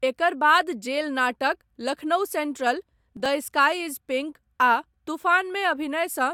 एकर बाद जेल नाटक 'Lucknow Central', 'the sky is pink' आ 'तूफान' मे अभिनयसँ